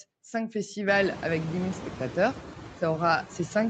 5 festivals avec 10 000 spectateurs, ça aura, ces 5